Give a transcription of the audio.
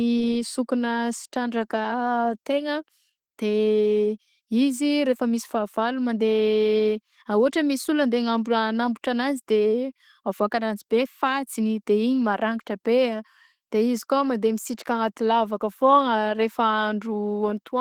sokona sy trandraka tegna de izy rehefa misy fahavalo mandeha a- ôhatra misy olona andeha anambora- anambotra anazy de mivoaka ratsy be ny fantsigny de igny marangitra be, de izy kôa mandeha misitrika agnaty lavaka foagna rehefa andro